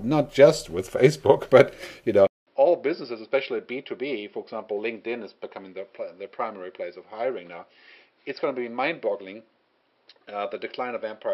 not just with Facebook, but you know, all businesses, especially B two B. For example, LinkedIn is becoming the the primary place of hiring now. It's going to be mind-boggling uh, the decline of empires